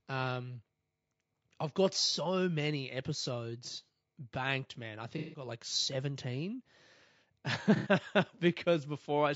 Um, I've got so many episodes banked, man. I think like 17. because before I